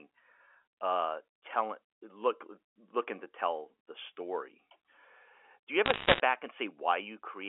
uh, telling look looking to tell the story. Do you ever step back and say why you create